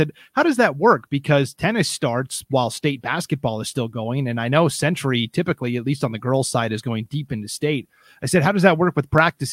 How does that work? Because tennis starts while state basketball is still going. And I know Century typically, at least on the girls' side, is going deep into state. I said, How does that work with practices?